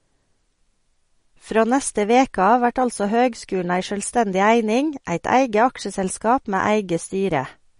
Frå neste veke av vert altså høgskulen ei sjølvstendig eining, eit eige aksjeselskap med eige styre.